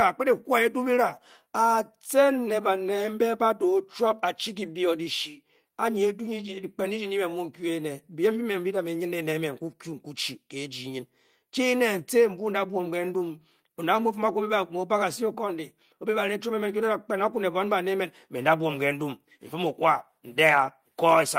a-ceing ne banet nbe-ba-da. o chwap a-chi byibyi-o dyishi anyi dyikpen ndy ji ndyi me mu'ku'éné byiem byi da me nyn n'ky-ku chi ke' eji nyn chi-ne-nci n'bu' da'bwom ke n'dum' nfum okwa n'de 'a. n'kōō esang